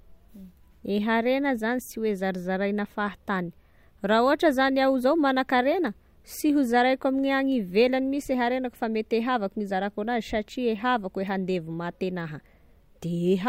E harena zany sy hoe zarizaraina fahatany raha ohatry zany iaho zao manan-karena sy hozaraiko amin'ny any ivelany mihinsy gn'arenako fa mety e havako no hizarako anazy satria e havako e handevimaty agnah de